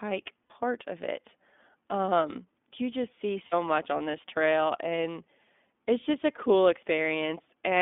hike part of it, um, you just see so much on this trail, and it's just a cool experience,